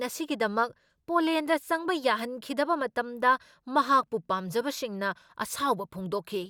ꯑꯁꯤꯒꯤꯗꯃꯛ ꯄꯣꯂꯦꯟꯗ ꯆꯪꯕ ꯌꯥꯍꯟꯈꯤꯗꯕ ꯃꯇꯝꯗ ꯃꯍꯥꯛꯄꯨ ꯄꯥꯝꯖꯕꯁꯤꯡꯅ ꯑꯁꯥꯎꯕ ꯐꯣꯡꯗꯣꯛꯈꯤ ꯫